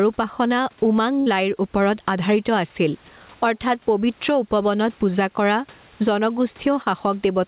জড়োপাসনা উমাং লাইৰ ওপৰত আধাৰিত আছিল অৰ্থাৎ পবিত্ৰ উপবনত পূজা কৰা জনগোষ্ঠীয় শাসক